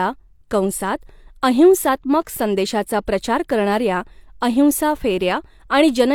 कंसात अहिंसात्मक संदेशाचा प्रचार करणाऱ्या अहिंसा फेऱ्या आणि